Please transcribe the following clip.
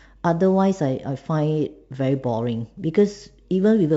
otherwise I I find it very boring because even with